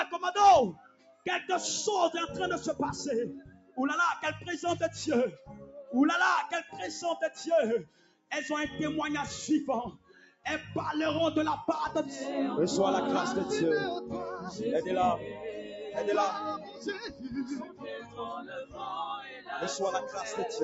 commandant, Quelque chose est en train de se passer. Oulala, là là, quelle présence de Dieu. Oulala, là là, quelle présence de Dieu. Elles ont un témoignage suivant. Elles parleront de la part de Dieu. Reçois la grâce de Dieu. Aidez-la, aidez-la. Reçois la grâce de Dieu.